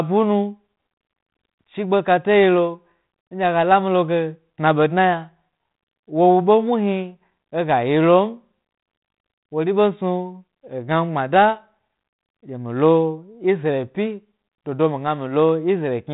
bunu, chigbe kate yilo nɗye aga lami log tna ɓe dna yna, wowu ɓe muhni ega yi lom wori ɓe e gnami gbma da, clye mi lo isreal pyi dodo mi gna mi lo isreal kni